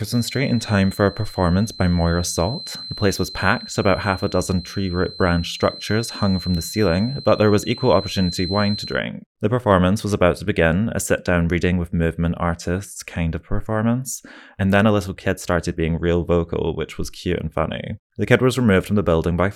Nicholson Street in time for a performance by Moira Salt. The place was packed, about half a dozen tree root branch structures hung from the ceiling, but there was equal opportunity wine to drink. The performance was about to begin, a sit down reading with movement artists kind of performance, and then a little kid started being real vocal, which was cute and funny. The kid was removed from the building by